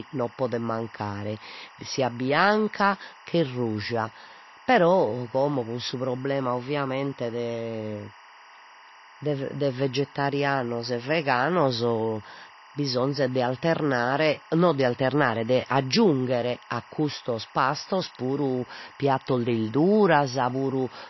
non podet mancare sia bianca che ruja, però como cussu problema ovviamente de de ve de vegetarianos e veganos bisonzat de alternare no de alternare de aggiungher a custos pastos puru piattos de 'irdura, puru